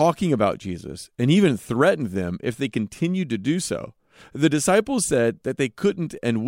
talking about Jesus and even threatened them if they continued to do so, the disciples said that they couldn't and